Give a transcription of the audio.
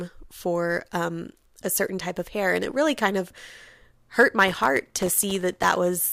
for um, a certain type of hair, and it really kind of hurt my heart to see that that was